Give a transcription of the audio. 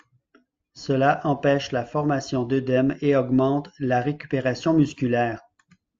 Cela empêche la formation d’œdèmes et augmente la récupération musculaire.